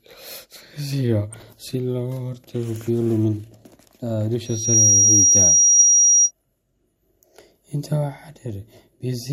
laga siiyo si looga hortago biyo lumin ka dhacda dusha sare ee ciidda. Intaa waxaa dheer, biyo